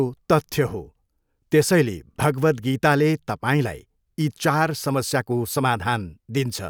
तथ्य हो, त्यसैले भगवद्गीताले तपाईँलाई यी चार समस्याको समाधान दिन्छ।